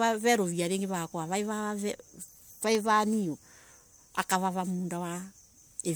akiveluvia lingi vaka korwa vai vai va niu. aka vava